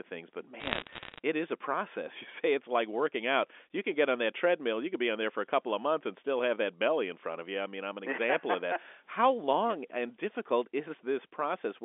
things. But man, it is a process. You say it's like working out. You can get on that treadmill, you could be on there for a couple of months and still have that belly in front of you. I mean, I'm an example of that. How long and difficult is this process?